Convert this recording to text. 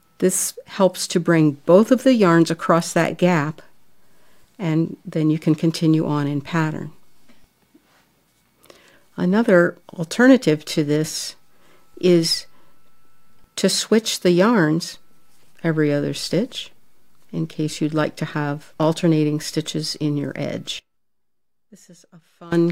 This helps to bring both of the yarns across that gap and then you can continue on in pattern. Another alternative to this is to switch the yarns every other stitch in case you'd like to have alternating stitches in your edge. This is a fun